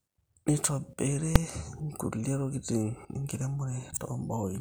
Nitobiri nkulie tokiti enkiremore too baoin